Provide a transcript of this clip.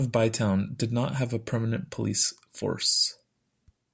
of Bytown did not have a permanent police force.